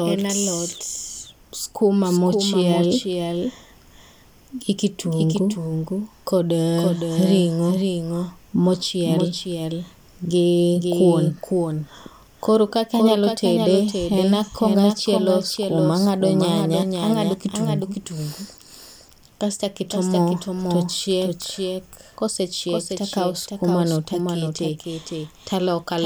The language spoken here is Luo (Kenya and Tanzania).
en alot skuma ma ochiel gi kitungu kod ting'o mochiel gi kuon. Koro kaka inyalo tede, en akwong achielo skuma. Ang'ado nyanya, ang'ado kitungu, kasto aketo mo to chiek. Kosechiek to akawo skuma no to akete, to